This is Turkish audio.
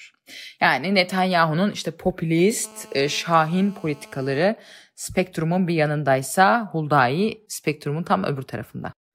Yani Netanyahu'nun işte popülist, e, şahin politikaları spektrumun bir yanındaysa Hulday spektrumun tam öbür tarafında.